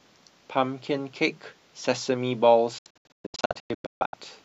Pumpkin Cake Sesame Balls and Satay Babat